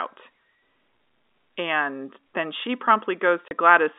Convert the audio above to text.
out. And then she promptly goes to Gladys